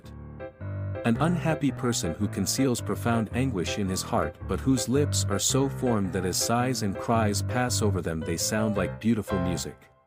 An unhappy person who conceals profound anguish in his heart but whose lips are so formed that as sighs and cries pass over them they sound like beautiful music.